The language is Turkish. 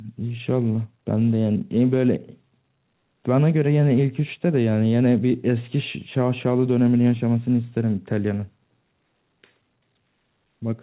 İnşallah. Ben de yani e, böyle bana göre yine ilk üçte de yani yine bir eski ş- şaşalı dönemini yaşamasını isterim İtalya'nın.